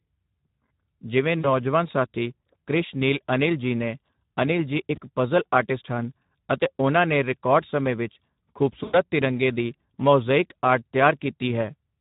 ਜਿਵੇਂ ਨੌਜਵਾਨ ਸਾਥੀ ਕ੍ਰਿਸ਼-ਨੀਲ ਅਨਿਲ ਜੀ ਨੇ, ਅਨਿਲ ਜੀ ਇੱਕ ਪਜ਼ਲ ਆਰਟਿਸਟ ਹਨ ਅਤੇ ਉਨ੍ਹਾਂ ਨੇ ਰਿਕਾਰਡ ਸਮੇਂ ਵਿੱਚ ਖ਼ੂਬਸੂਰਤ ਤਿਰੰਗੇ ਦੀ ਮਅਉ-ਜ਼ੇਇਕ ਆਰਟ ਤਿਆਰ ਕੀਤੀ ਹੈ।